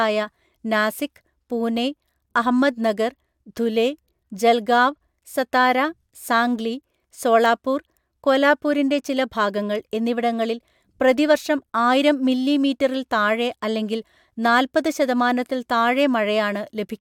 നാസിക്, പൂനെ, അഹമ്മദ്നഗർ, ധുലെ, ജൽഗാവ്, സതാര, സാംഗ്ലി, സോളാപൂർ, കോലാപൂരിൻ്റെ ചില ഭാഗങ്ങൾ എന്നിവിടങ്ങളിൽ പ്രതിവർഷം ആയിരം മില്ലിമീറ്ററിൽ താഴെ അല്ലെങ്കിൽ നാല്‍പത് ശതമാനത്തിൽ താഴെ മഴയാണ് ലഭിക്കുന്നത്.